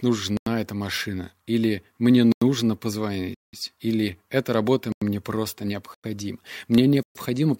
нужна эта машина», или «Мне нужно позвонить», или «Эта работа мне просто необходима», «Мне необходимо